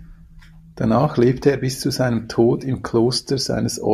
Danach lebte er bis zu seinem Tod im Kloster seines